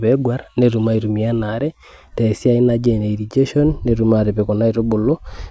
peeguarr netum aitumia ena are tesiai naji ene irrigation netum atipik kuna aitubulu